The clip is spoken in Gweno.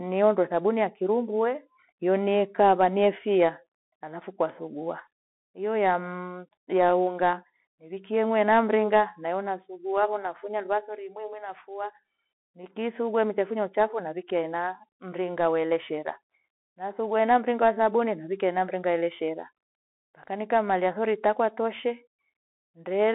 niiondoe na sabuni ya kirumbue nio niekaa vaniefia halafu kwathugua. Hiyo ya ya unga niwikie mwe ena mringa nayo nasuguaho nafunya lua sori mwemwe nafua nikiithugue mchesi no uchafu na navikienaa mringa weleshera. Nathugue na mringa wa sabuni nawikia ena mringa weleshera. Mpaka nikamalia sori takwa toshwe ndwele